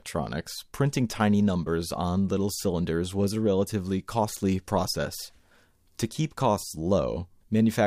electronics, printing tiny numbers on little cylinders was a relatively costly process. To keep costs low, manufacturers